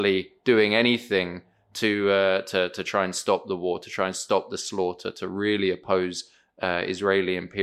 doing anything to uh, to to try and stop the war, to try and stop the slaughter, to really oppose uh, Israeli